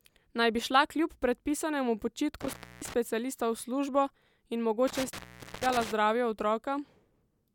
Naj bi šla kljub predpisanemu počitku specialista v službo in mogoče zdravje otroka?